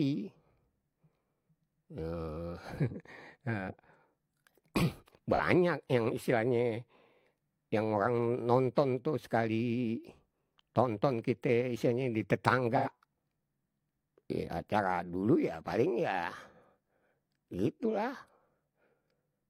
banyak yang istilahnye, yang orang nonton tuh sekali tonton kite istilahnye di tetangga. Ya acara dulu ya paling ya itulah.